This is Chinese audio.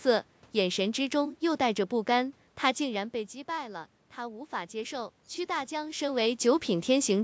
色，眼神之中又带着不甘。他竟然被击败了，他无法接受。屈大江身为九品天行